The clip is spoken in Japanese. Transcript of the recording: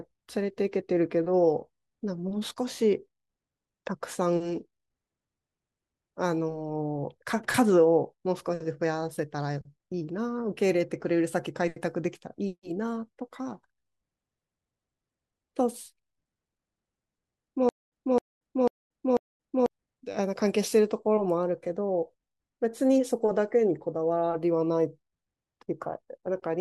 連れていけてるけど、なもう少し、たくさんあのーか、数をもう少し増やせたらいいな、受け入れてくれる先開拓できたらいいなとか、と、もあの関係しているところもあるけど、別にそこだけにこだわりはないっていうか、なんか日